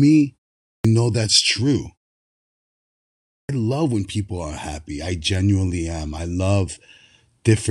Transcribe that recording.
me, you know that's true. love when people are happy. I genuinely am. I love